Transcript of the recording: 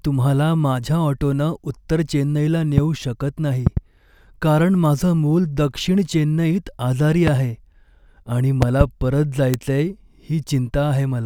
तुम्हाला माझ्या ऑटोनं उत्तर चेन्नईला नेऊ शकत नाही, कारण माझं मूल दक्षिण चेन्नईत आजारी आहे आणि मला परत जायचंय ही चिंता आहे